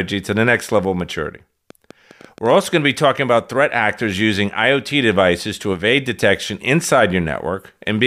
to the next level of maturity. We're also going to be talking about threat actors using IoT devices to evade detection inside your network and being